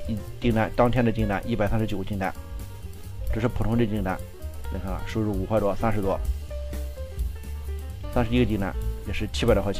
一订单，当天的订单一百三十九个订单，这是普通的订单，你看看收入五块多，三十多。三十一个订单也是七百多块